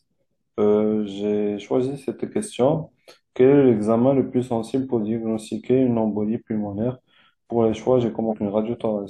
Euh, j'ai choisi cette question. Quel est l'examen le plus sensible pour diagnostiquer une embolie pulmonaire? Pour les choix, j'ai commencé une radio